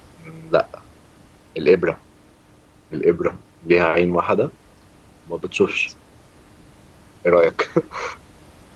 م، لا الإبرة الإبرة ليها عين واحدة وما بتشوفش إيه رأيك؟